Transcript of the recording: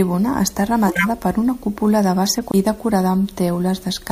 tribuna està rematada per una cúpula de base i decorada amb teules